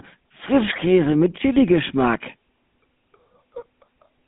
Frischkäse mit Chili-Geschmack!